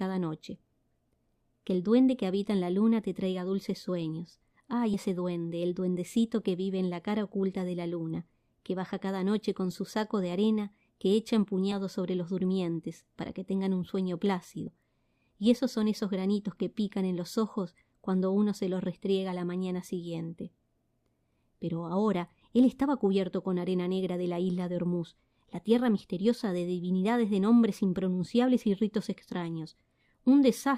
cada noche el duende que habita en la luna te traiga dulces sueños. Ay, ese duende, el duendecito que vive en la cara oculta de la luna, que baja cada noche con su saco de arena que echa empuñado sobre los durmientes para que tengan un sueño plácido. Y esos son esos granitos que pican en los ojos cuando uno se los restriega la mañana siguiente. Pero ahora él estaba cubierto con arena negra de la isla de Hormuz, la tierra misteriosa de divinidades de nombres impronunciables y ritos extraños, un desastre,